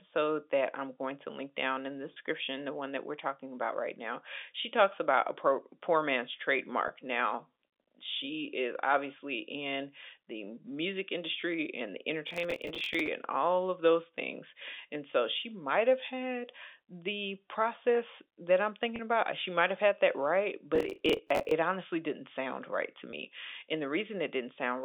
episode that I'm going to link down in the description, the one that we're talking about right now, she talks about a poor man's trademark. Now, she is obviously in the music industry and the entertainment industry and all of those things. And so she might have had the process that I'm thinking about. Uh, she might have had that right, but it, it, uh, it honestly didn't sound right to me. And the reason it didn't sound